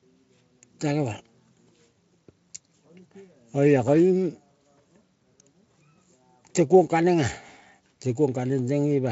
Tangema oia koiung te kuong kaneng. Te kuong kaneng teng gema-a